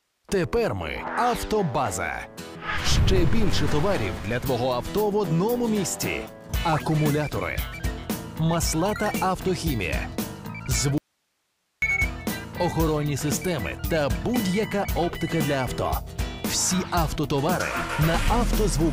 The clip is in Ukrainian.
Тепер ми автобаза. Ще більше товарів для твого авто в одному місці: акумулятори, масла та автохімія, звук охоронні системи та будь-яка оптика для авто. Всі автотовари на «Автозвук.UA».